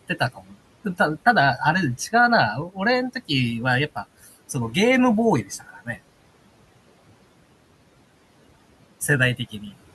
てたかも。た、ただ、あれ違うな。お俺の時はやっぱ、そのゲームボーイでしたからね。世代的に。